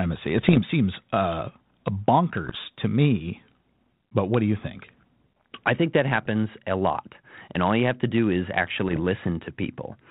supremacy. It seems seems uh, bonkers to me. But what do you think? I think that happens a lot. And all you have to do is actually listen to people